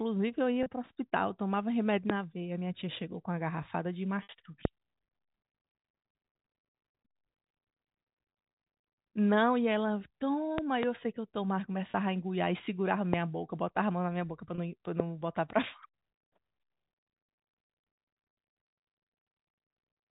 inclusive, eu ia para o hospital, tomava remédio na veia. Minha tia chegou com a garrafada de mastruz. Não, e ela, toma, eu sei que eu tomo, ela começava a engolir e segurava minha boca, botava a mão na minha boca pra não, pra não botar pra fora.